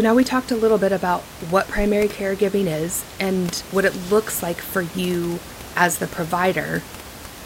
now we talked a little bit about what primary caregiving is and what it looks like for you as the provider,